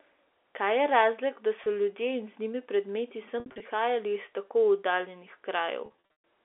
Kaj je razlog, da so ljudje in z njimi predmeti sem prihajali iz tako oddaljenih krajev?